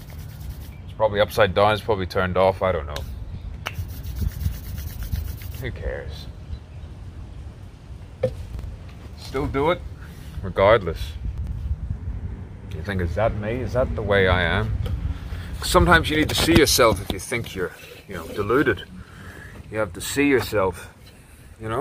It's probably upside down, it's probably turned off, I don't know. Who cares? Still do it, regardless. You think, is that me? Is that the way I am? Sometimes you need to see yourself if you think you're, you know, deluded. You have to see yourself, you know?